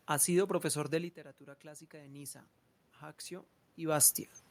Ha sido profesor de literatura clásica en Niza, Ajaccio y Bastia.